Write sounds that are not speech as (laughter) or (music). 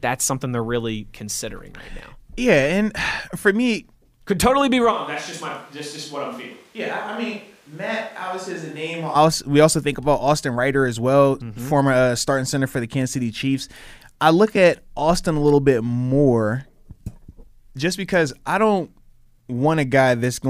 that's something they're really considering right now. Yeah, and (sighs) for me, could totally be wrong. That's just my, that's just what I'm feeling. Yeah, I, I mean, Matt obviously is a name. We also think about Austin Reiter as well, mm-hmm. former uh, starting center for the Kansas City Chiefs. I look at Austin a little bit more, just because I don't want a guy that's